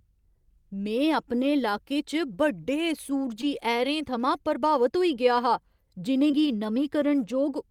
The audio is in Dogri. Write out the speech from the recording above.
में अपने लाके च बड्डे सूरजी ऐरें थमां प्रभावत होई गेआ हा जि'नें गी नमींकरणजोग